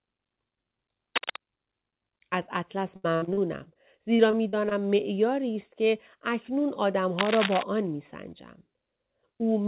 از اطلس ممنونم زیرا میدانم معیاری است که اکنون آدمها را با آن میسنجم او